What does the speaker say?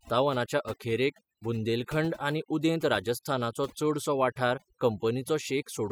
सत्तावनाच्या अखेरेक बुंदेलखंड आनी उदेंत राजस्थानाचो चडसो वाठार कंपनीचो शेक सोडून